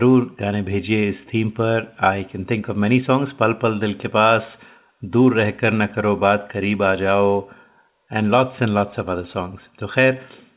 ज़रूर गाने भेजिए इस थीम पर I can think of many songs Pal Pal दिल के पास दूर रहकर ना करो बात करीब आ जाओ and lots and lots of other songs तो खैर